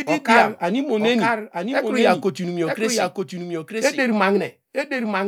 gididiom okar and imoneni ekru yakotinmyo krese ederi mahine